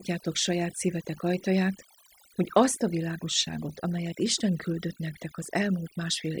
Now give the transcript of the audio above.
saját szívetek ajtaját, hogy azt a világosságot, amelyet Isten küldött nektek az elmúlt másfél